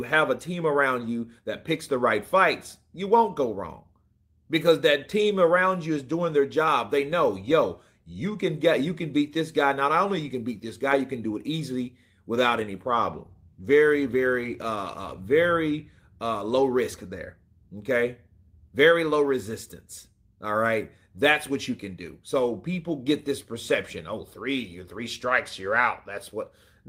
have a team around you that picks the right fights, you won't go wrong because that team around you is doing their job. They know, yo, you can get, you can beat this guy. Not only you can beat this guy, you can do it easily without any problem. Very, very, uh, uh very uh, low risk there. Okay, very low resistance. All right. That's what you can do. So people get this perception, oh, three, you three strikes, you're out. That's what